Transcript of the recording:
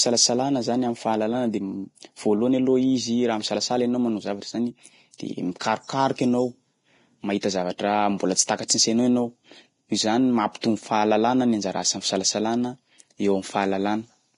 fisalasalana zany am'fahalalana de voalohany aloha izy raha misalasala ianao manao zavatra zany de mikarokaroky anao, mahita zavatra mbola tsy takatry ny sainao ianao, nohoizany mampitombo fahalalana ny anjara asan'ny fisalasalana eo am'fahalalana.